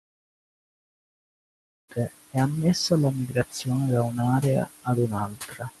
Se la copertura radio lo consente è ammessa la migrazione da un'area ad un'altra.